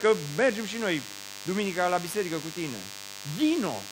că mergem și noi duminica la biserică cu tine. Vino!